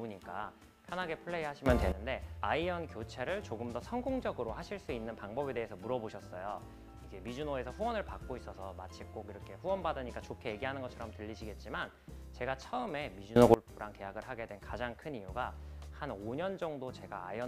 좋으니까 편하게 플레이하시면 되는데 아이언 교체를 조금 더 성공적으로 하실 수 있는 방법에 대해서 물어보셨어요 이게 미주노에서 후원을 받고 있어서 마치 꼭 이렇게 후원받으니까 좋게 얘기하는 것처럼 들리시겠지만 제가 처음에 미주노 골프랑 계약을 하게 된 가장 큰 이유가 한 5년 정도 제가 아이언으로